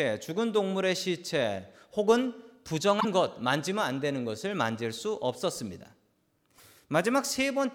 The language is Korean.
죽은 동물의 시체, 혹은 부정한 것, 만지면 안 되는 것을 만질 수 없었습니다. 마지막 세